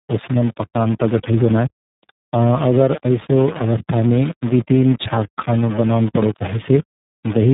उसनन् पकान त गठैगो नाय अगर ऐसो अवस्थामे २/३ छाक खानु बनान पणो कहेसे दहि